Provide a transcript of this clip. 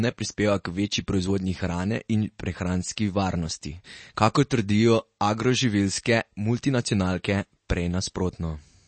ne prispeva k večji proizvodnji hrane in prehranski varnosti, kakor trdijo agroživilske multinacionalke, prej nasprotno.